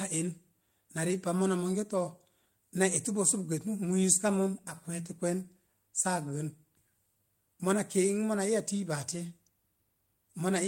en. Na ri’ pa mona monge to, na etəbo səbo gətnu muyuska mun, a kwe̱e̱tə kwe̱n saa gən. Mona kee ə'n mona ii a tii bate, mona